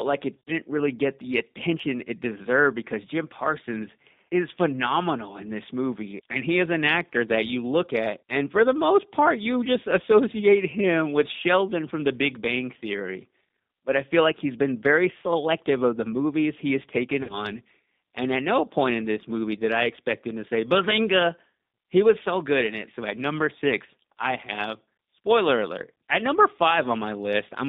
like it didn't really get the attention it deserved because Jim Parsons is phenomenal in this movie. And he is an actor that you look at, and for the most part, you just associate him with Sheldon from the Big Bang Theory but I feel like he's been very selective of the movies he has taken on. And at no point in this movie did I expect him to say, Bazinga! He was so good in it. So at number six, I have spoiler alert. At number five on my list, I'm